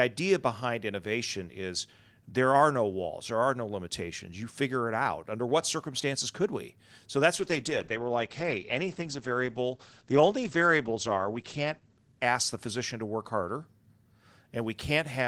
idea behind innovation is there are no walls, there are no limitations. You figure it out. Under what circumstances could we? So that's what they did. They were like, hey, anything's a variable. The only variables are we can't ask the physician to work harder, and we can't have